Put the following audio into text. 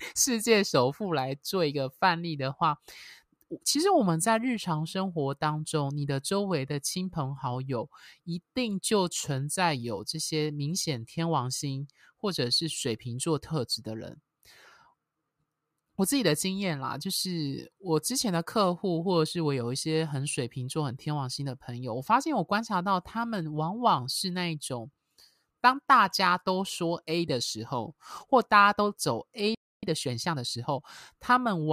世界首富来做一个范例的话。其实我们在日常生活当中，你的周围的亲朋好友一定就存在有这些明显天王星或者是水瓶座特质的人。我自己的经验啦，就是我之前的客户，或者是我有一些很水瓶座、很天王星的朋友，我发现我观察到他们往往是那一种。当大家都说 A 的时候，或大家都走 A 的选项的时候，他们